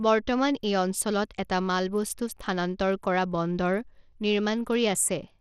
বৰ্তমান এই অঞ্চলত এটা মালবস্তু স্থানান্তৰ কৰা বন্দৰ নিৰ্মাণ কৰি আছে।